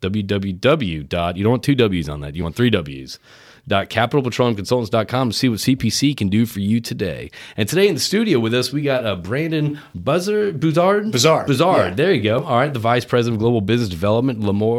www. You don't want two W's on that. You want three W's www.capitalpetroleumconsultants.com to see what CPC can do for you today. And today in the studio with us, we got uh, Brandon Buzzer, Buzard? Bizarre. Bizarre. Yeah. There you go. All right. The Vice President of Global Business Development, Lamor,